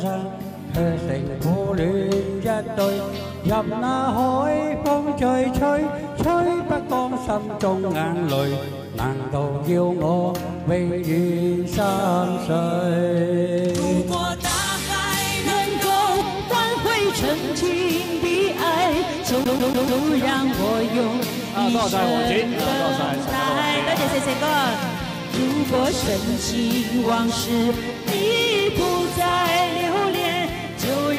生。却成苦恋一对，任那海风再吹，吹不干心中眼泪。难道叫我永远心碎？如果大海能够挽回曾经的爱，就让我用一生等待。如果深情往事你不再留。